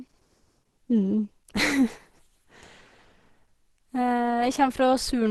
Jeg kjem fra